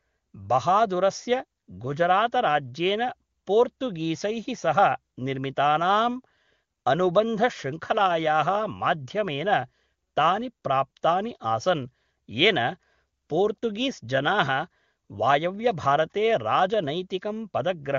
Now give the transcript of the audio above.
बहादुरस्य गुजरातराज्येन पोर्तुगीसैः सह निर्मितानाम् अनुबन्धश्रृङ्खलायाः माध्यमेन तानि प्राप्तानि आसन्, येन पोर्तुगीस्जनाः वायव्यभारते राजनैतिकं पदग्रहणं